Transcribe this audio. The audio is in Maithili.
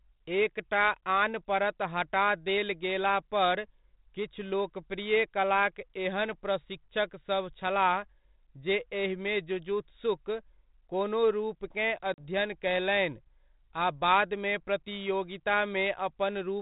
एक टा आन परत हटा देल गेलापर, किछु लोकप्रिय कलाक एहन प्रशिक्षकसभ छलाह जे एहिमे जुजुत्सुक कोनो रूपकेँ अध्ययन कयलनि आ बादमे प्रतियोगितामे अपन